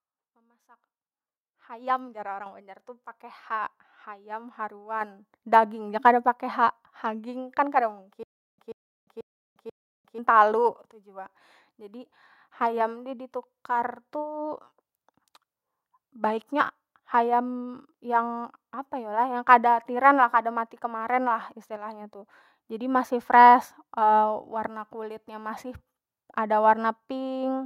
Memasak hayam jar orang banjar tu pake ha hayam haruan daging ja yang kada pake ha haging kan kada mungkin hintalu tu jua jadi hayam di- ditukar tu baiknya hayam yang apa yo lah yang kada tiren lah kada mati kemarin lah istilahnya tu jadi masih fresh warna kulitnya masih ada warna pink